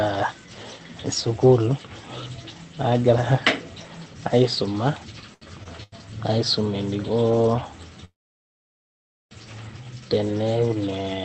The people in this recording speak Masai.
esukuul nagira aisuma, aisum eniko teneun